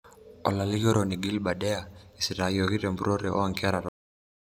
Olalikioroni Gilbert Deya isitayioki tempurore oo nkera